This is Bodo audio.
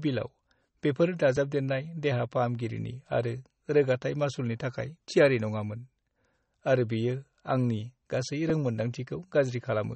बिलाव बेफोर दाजाबदेरनाय देहा-फाहामगिरि आरो रोगाथाइ मासुलनि थाखाय थियारि नङामोन, आरो बेयो आंनि गासै रोंमोनदांथिखौ गाज्रि खालामो।